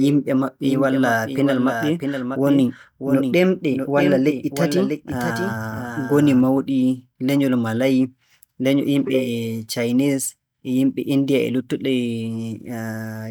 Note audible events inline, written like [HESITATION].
yimɓe mabbe, walla pinal maɓɓe woni no ɗemɗe walla leƴƴi tati ngoni mawɗi, lenyol Malay, leny- nden yimɓe 'Chinese' e yimɓe Inndiya [HESITATION] e luttuɗe- [HESITATION]